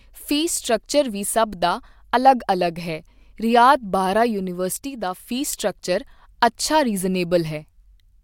fees structure ਵੀ ਸਭ ਦਾ ਅਲੱਗ ਅਲੱਗ ਹੈ ਰਿਆਤ ਬਾਹਰਾ ਯੂਨੀਵਰਸਿਟੀ ਦਾ ਫੀਸ ਸਟਰਕਚਰ ਅੱਛਾ ਆ ਰੀਜਨਏਬਲ ਹੈ